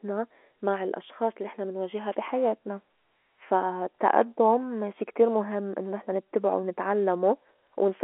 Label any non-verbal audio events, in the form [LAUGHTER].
مع الأشخاص الّي نحن منواجها بي حياتنا، [NOISE] فا التئدّم شي كتير مُهم إنّو نحن نتّبعو ونتعلّمو